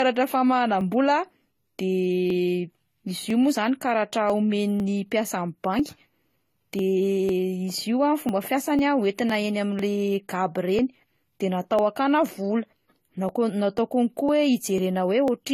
karatra famahanam-bola de izy io moa zany karatra omen'ny mpiasan'ny banky, de izy io a fomba fiasany a ho entina eny amin'le GAB reny de natao hakana vola, na ko- natao konko hoe hijerena hoe ohatrinona